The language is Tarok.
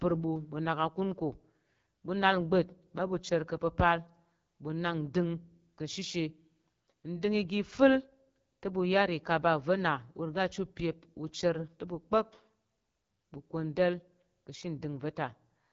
par bu bu nak a kung ko ɓu nal nbat ba bwecir ka̱pəpal ɓu nak ndəng ka̱ shishe ndəng i ga fat te ɓu yar i ka̱ ɓa vena ure ga cit upye u chər te ɓu pang ɓu kwandal ka̱ shi ndəng ve ta